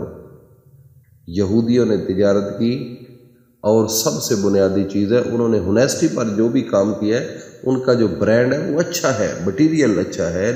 यहूदियों ने तजारत की और सबसे बुनियादी चीज़ है उन्होंने हुनेस्टी पर जो भी काम किया है उनका जो ब्रांड है वो अच्छा है मटेरियल अच्छा है